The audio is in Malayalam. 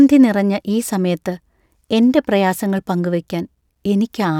നിറഞ്ഞ ഈ സമയത്ത് എൻ്റെ പ്രയാസങ്ങൾ പങ്കുവയ്ക്കാൻ എനിക്ക്